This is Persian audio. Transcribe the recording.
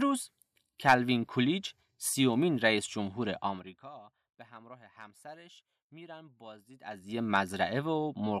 روز کلوین کولیج سیومین رئیس جمهور آمریکا به همراه همسرش میرن بازدید از یه مزرعه و